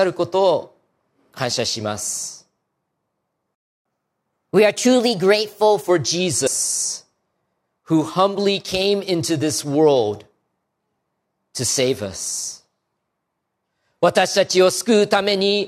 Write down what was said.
ることを感謝します。We are truly grateful for Jesus, who humbly came into this world to save us. 私たちを救うために、